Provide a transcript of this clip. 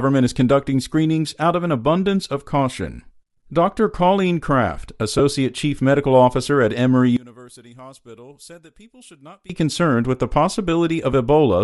government is conducting screenings out of an abundance of caution. Dr. Colleen Kraft, Associate Chief Medical Officer at Emory University Hospital, said that people should not be concerned with the possibility of Ebola